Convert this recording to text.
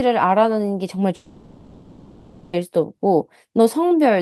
알아내는 게 정말 될 수도 없고 너 성별,